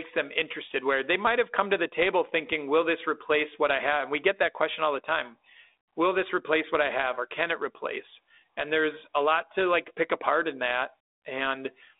them interested where they might have come to the table thinking will this replace what i have and we get that question all the time will this replace what i have or can it replace and there's a lot to like pick apart in that and